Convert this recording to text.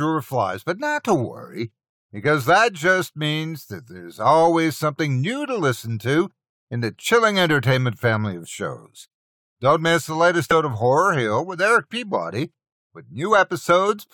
sure flies, but not to worry, because that just means that there's always something new to listen to in the chilling entertainment family of shows. Don't miss the latest episode of Horror Hill with Eric Peabody, with new episodes